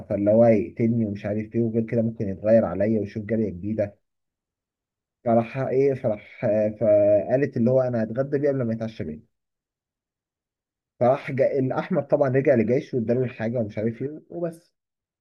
فاللي هو يقتلني ومش عارف ايه وغير كده ممكن يتغير عليا ويشوف جاريه جديده فراح ايه فراح آه، فقالت اللي هو انا هتغدى بيه قبل ما يتعشى بيه فراح جا... الاحمد طبعا رجع لجيشه واداله الحاجه ومش عارف ايه وبس